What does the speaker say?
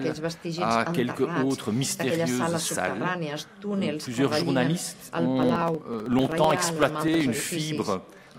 à quelques autres mystérieuses salles. Euh, plusieurs journalistes ont euh, longtemps exploité une fibre